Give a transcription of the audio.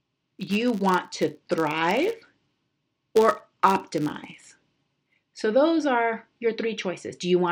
You want to thrive or optimize. So, those are your three choices. Do you want